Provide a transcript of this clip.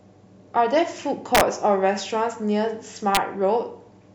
are there food courts or restaurants near Smart Road